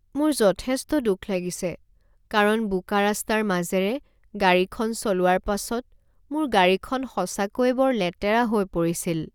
মোৰ যথেষ্ট দুখ লাগিছে কাৰণ বোকা ৰাস্তাৰ মাজেৰে গাড়ীখন চলোৱাৰ পাছত মোৰ গাড়ীখন সঁচাকৈয়ে বৰ লেতেৰা হৈ পৰিছিল।